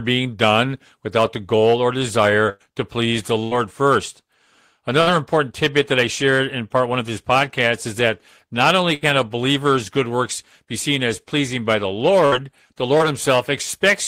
being done without the goal or desire to please the Lord first. Another important tidbit that I shared in part one of this podcast is that not only can a believer's good works be seen as pleasing by the Lord, the Lord himself expects